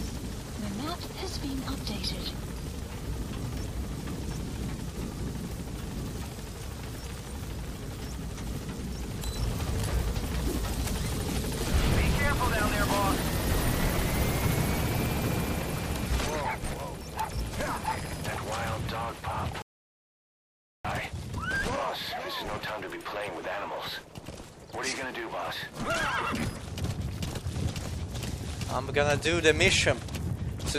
gonna do the mission. So